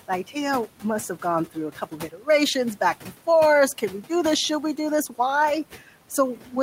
the idea must have gone through a couple of iterations, back and forth. Can we do this? Should we do this? Why? So was